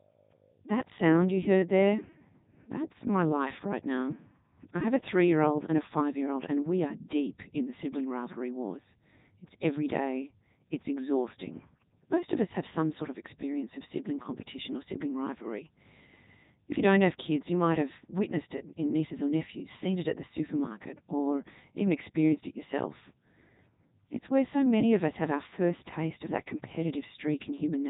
That sound you heard there, that's my life right now. I have a three year old and a five year old, and we are deep in the sibling rivalry wars. It's every day, it's exhausting. Most of us have some sort of experience of sibling competition or sibling rivalry. If you don't have kids, you might have witnessed it in nieces or nephews, seen it at the supermarket, or even experienced it yourself. It's where so many of us have our first taste of that competitive streak in human